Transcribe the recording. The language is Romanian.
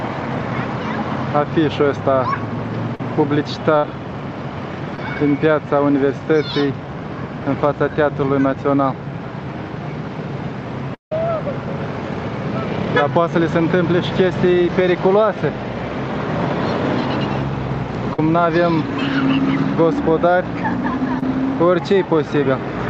afișul ăsta publicitar din piața universității în fața Teatrului Național. Dar poate să le se întâmple și chestii periculoase. Cum nu avem gospodari, orice e posibil